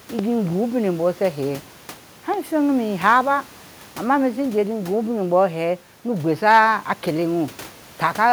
ingoo ubin abɔɔ sha he han fanme ihaa ba, amma mee shiŋ jee jiŋ swe ubin a bee ahe nu usbesha akele onye